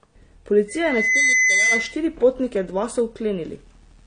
Policija je medtem odpeljala štiri potnike, dva so vklenili.